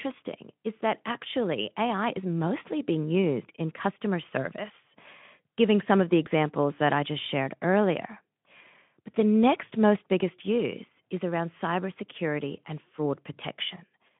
interesting is that actually AI is mostly being used in customer service, giving some of the examples that I just shared earlier. But the next most biggest use is around cybersecurity and fraud protection.